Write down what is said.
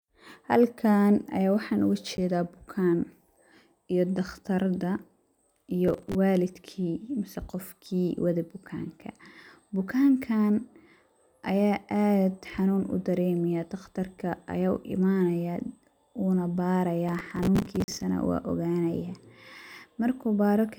Halkaan ayaan waxaan ooga jedaa bukaan, iyo dhakhtaradda iyo walidkii mase qofkii wade bukaanka. Bukaankan ayaa aad xanuun u daremiyaa ,dhakhtarka ayaa u imanayaa wuuna barayaa xanunkisana waa oganaya .Markuu baaro